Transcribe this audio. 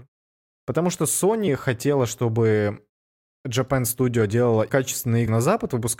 Потому что Sony хотела, чтобы Japan Studio делала качественные на Запад, выпускала